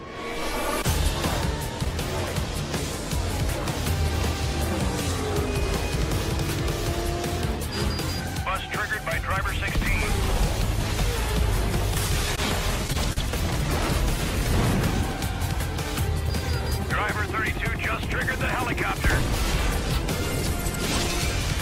Just triggered the helicopter.